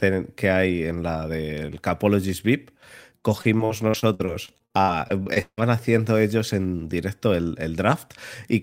que, hay, en la del Capologist VIP, cogimos nosotros estaban haciendo ellos en directo el, draft y